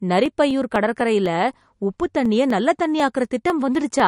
நரிப்பையூர் கடற்கரையில, உப்புதண்ணிய நல்ல தண்ணியாக்குற திட்டம் வந்துடுச்சா